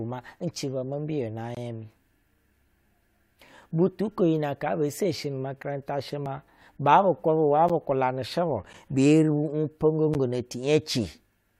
buy a in ciba mo mbiyono anya mi. Butu ko iyi nɛ kaa be seshi nu maranta ba rɛcɛ uwa by kulanɛshɛ bu, bi eri bu umpongngo ne ti ‘yeci